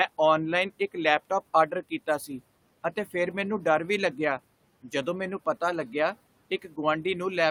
online ਇੱਕ laptop order ਕੀਤਾ ਸੀ ਅਤੇ ਫਿਰ ਮੈਨੂੰ ਡਰ ਵੀ ਲੱਗਿਆ ਜਦੋਂ ਮੈਨੂੰ ਪਤਾ ਲੱਗਿਆ ਇੱਕ ਗੁਆਂਢੀ ਨੂੰ